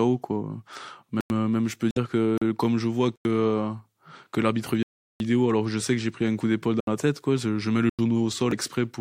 chaos quoi. Même même je peux dire que comme je vois que que l'arbitre vienne vidéo alors que je sais que j'ai pris un coup d'épaule dans la tête quoi je mets le genou au sol exprès